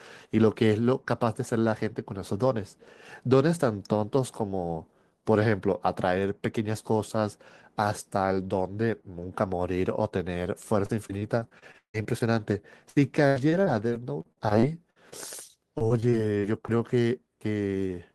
y lo que es lo capaz de ser la gente con esos dones. Dones tan tontos como... Por ejemplo, atraer pequeñas cosas hasta el don de nunca morir o tener fuerza infinita es impresionante. Si cayera la Death Note ahí, oye, yo creo que, que,